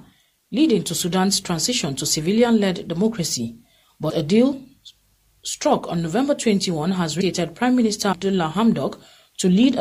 leading to Sudan's transition to civilian led democracy, but a deal struck on November 21 has reinstated Prime Minister Abdullah Hamdok to lead a